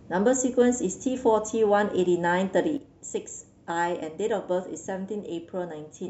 number sequence is T four T one eighty nine thirty six I and date of birth is seventeen April nineteenth